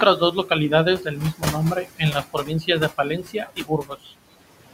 otras dos localidades del mismo nombre en las provincias de Palencia y Burgos.